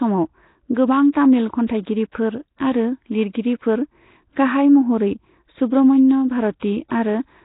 समाव, गोबां तामिल खन्थायगिरिफोर आरो लिरगिरिफोर, गाहाय महरै सुब्रमण्य भारति आरो